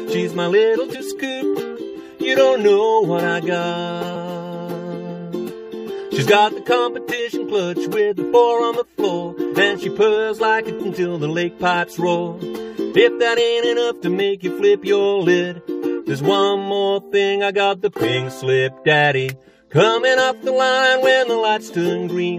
She's my little deuce coupe. You don't know what I got. She's got the competition clutch with the four on the floor, and she purrs like a kitten till the lake pipes roar. If that ain't enough to make you flip your lid, there's one more thing. I got the pink slip daddy coming up the line when the lights turn green.